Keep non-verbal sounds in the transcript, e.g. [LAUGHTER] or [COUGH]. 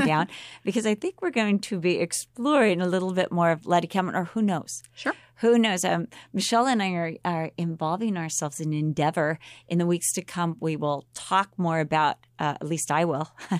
down [LAUGHS] because I think we're going to be exploring a little bit more of Letty Cowman or who knows. Sure who knows? Um, Michelle and I are, are involving ourselves in endeavor. In the weeks to come, we will talk more about, uh, at least I will, [LAUGHS]